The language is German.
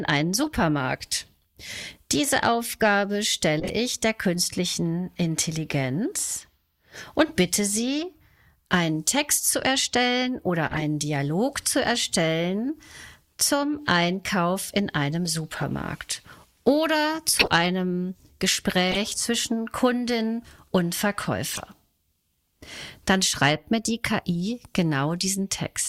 einen Supermarkt. Diese Aufgabe stelle ich der künstlichen Intelligenz und bitte sie, einen Text zu erstellen oder einen Dialog zu erstellen zum Einkauf in einem Supermarkt oder zu einem Gespräch zwischen Kundin und Verkäufer. Dann schreibt mir die KI genau diesen Text.